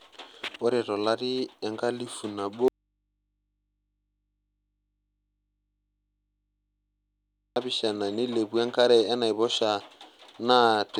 Ore tolari enkalifu nabo onaapishan neilepua enakare enaiposha naa